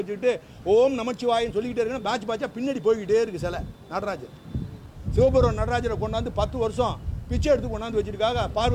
வச்சுக்கிட்டு ஓம் நமச்சிவாயின்னு சொல்லிக்கிட்டே இருக்குன்னா பேட்ச் பேட்சாக பின்னாடி போய்கிட்டே இருக்குது சில நடராஜர் சிவபுரம் நடராஜரை கொண்டாந்து பத்து வருஷம் பிச்சை எடுத்து கொண்டாந்து வச்சுருக்காங்க பார்வதி